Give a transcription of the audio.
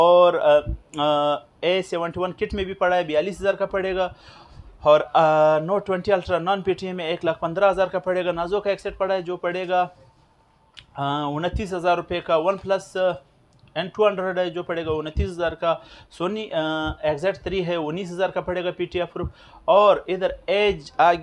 और ए seventy one kit में भी पड़ा है बयालीस हज़ार का पड़ेगा और note twenty ultra non M में एक लाख पंद्रह हज़ार का पड़ेगा नाजो का एक्सेट पड़ा है जो पड़ेगा उनतीस हज़ार रुपये का one plus uh, and two hundred है जो पड़ेगा उनतीस हज़ार का सोनी एग्जैक्ट थ्री है उन्नीस हज़ार का पड़ेगा पी टी एफ प्रूफ और इधर एज आ